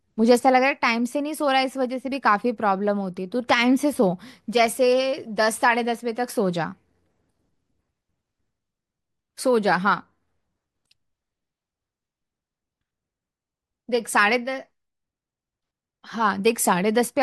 मुझे ऐसा लग रहा है टाइम से नहीं सो रहा है इस वजह से भी काफी प्रॉब्लम होती है तू टाइम से सो जैसे दस साढ़े दस बजे तक सो जा सो जा हाँ देख साढ़े हाँ देख साढ़े दस पे